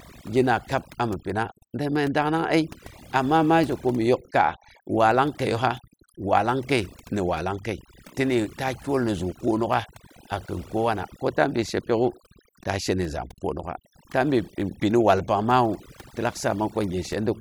gina kab ani pina, nde məi dangnang ai. Amma ma zhe komi yok ta wallang kəiyu fa wallang kei ni wallang kəi, tinni, ta kyol ni zu ko nok'as a kin kowana, ko ta bin shepyok'u ta she ni saam konok'a, ta bin pini wal pang maawu, ti lak saamag ko gye sheda